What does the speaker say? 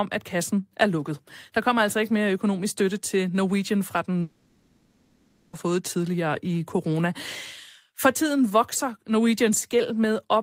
at kassen er lukket. Der kommer altså ikke mere økonomisk støtte til Norwegian fra den fået tidligere i corona. For tiden vokser Norwegians skæld med op